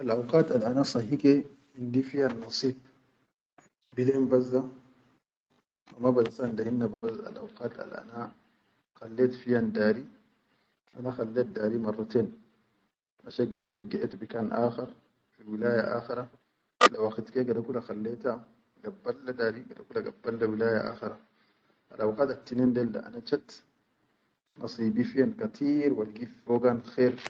Al auqat al ana sahi ke indi fiya nasib bilen bas da hau ma bansan da hinne bas al auqat al ana khallet fiyan dari ana khallet dari marraten mashet gaid bikan akhar fi wulaya akhara dadda waqit ke kula khalleta gabbal le dari gide gabbal wulaya akhara, alauqat al tinen del da ana chat na sibi fihum kateer wa ligiyin fogan khair.